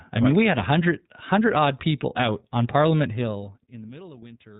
I mean, we had 100, 100 odd people out on Parliament Hill in the middle of winter